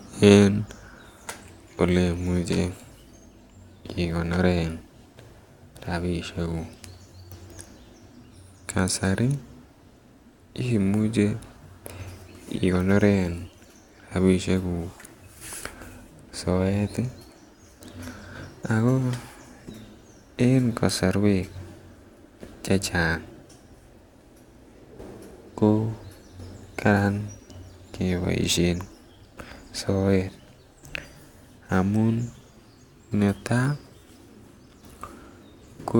en ole imuche igonoren rabishek ngung kasari imuche igonoren rabishek ngung soet ii ako en kosorwek chechang ko Karan keboishen soet amun netaa ko